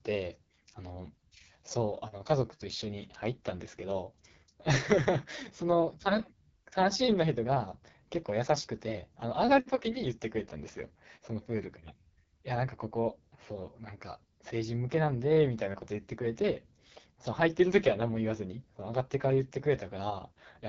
て、あの、そう、あの、家族と一緒に入ったんですけど、その、監監視員の人が結構優しくて、あの、上がる時に言ってくれたんですよ。そのプールから。いや、なんかここ、そう、なんか、成人向けなんで、みたいなこと言ってくれて、その入ってる時は何も言わずに、その上がってから言ってくれたから、い